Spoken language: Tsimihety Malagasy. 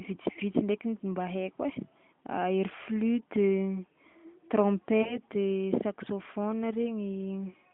vitsivitsy ndraiky no mba haiko ai: ery flute, trompety, saxophone regny.